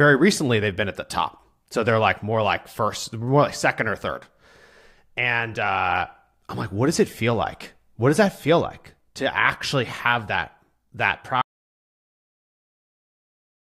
very recently, they've been at the top. So they're like more like first, more like second or third. And uh, I'm like, what does it feel like? What does that feel like to actually have that that progress? interesting